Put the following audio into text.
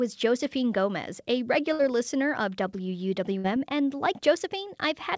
was Josephine Gomez, a regular listener of WUWM. And like Josephine, I've had